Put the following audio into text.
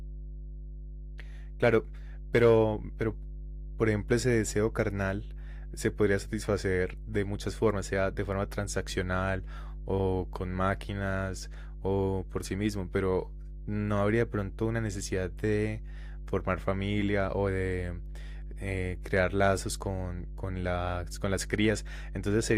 Claro, pero, pero, por ejemplo, ese deseo carnal se podría satisfacer de muchas formas, sea de forma transaccional o con máquinas o por sí mismo, pero no habría de pronto una necesidad de formar familia o de eh, crear lazos con, con las, con las crías. Entonces sería